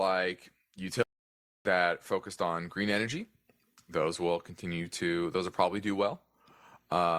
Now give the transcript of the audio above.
like utilities that focused on green energy. Those will continue to, those will probably do well.